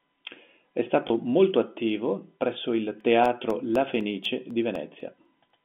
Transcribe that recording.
È stato molto attivo presso il Teatro La Fenice di Venezia.